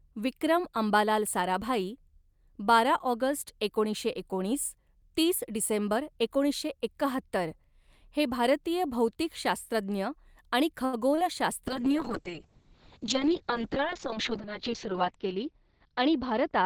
विक्रम अंबालाल साराभाई बारा ऑगस्ट एकोणीसशे एकोणीस तीस डिसेंबर एकोणीसशे एक्काहत्तर, हे भारतीय भौतिकशास्त्रज्ञ आणि खगोलशास्त्रज्ञ होते, ज्यांनी अंतराळ संशोधनाची सुरुवात केली आणि भारतात